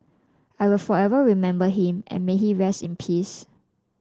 I will forever remember him and may he rest in peace